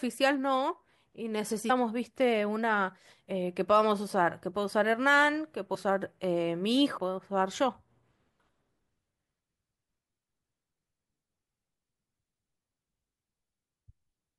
oficial no. Y necesitamos, viste, una eh, que podamos usar. Que pueda usar Hernán, que pueda usar eh, mi hijo pueda usar yo.